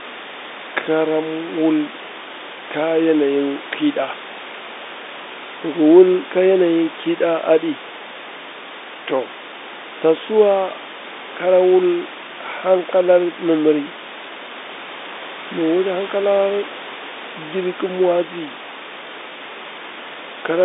kara wul ka yanayi ƙir nɗa, mi ngir wul ka yanayir ƙida aɗi to tsatsu wa kara wul hankalari mimmiri, hankalari mi gir